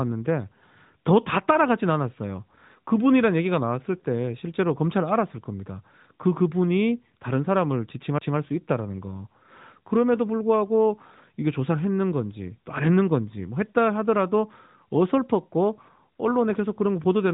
따라갔는데 더 다 따라가진 않았어요. 그분이란 얘기가 나왔을 때 실제로 검찰을 알았을 겁니다. 그 그분이 다른 사람을 지칭할 수 있다라는 거. 그럼에도 불구하고 이게 조사를 했는 건지 또 안 했는 건지 뭐 했다 하더라도 어설펐고 언론에 계속 그런 거 보도되는